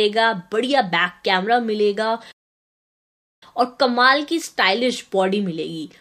मिलेगा बढ़िया back camera मिलेगा और और कमाल की स्टाइलिश बॉडी मिलेगी